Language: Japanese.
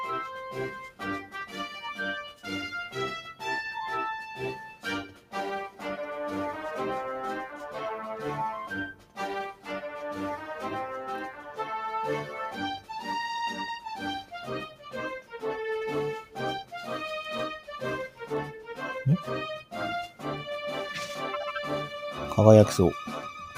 輝きそう